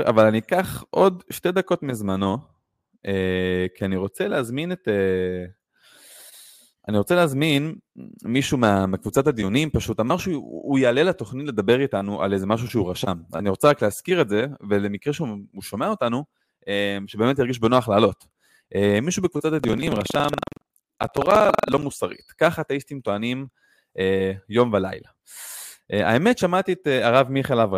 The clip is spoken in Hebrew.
אבל אני אקח עוד שתי דקות מזמנו, כי אני רוצה להזמין את, אני רוצה להזמין מישהו מה, מקבוצת הדיונים, פשוט אמר שהוא יעלה לתוכנית לדבר איתנו על איזה משהו שהוא רשם. אני רוצה רק להזכיר את זה, ולמקרה שהוא שומע אותנו, אה, שבאמת ירגיש בנוח לעלות. אה, מישהו בקבוצת הדיונים רשם, התורה לא מוסרית, ככה אתאיסטים טוענים אה, יום ולילה. האמת שמעתי את הרב מיכאל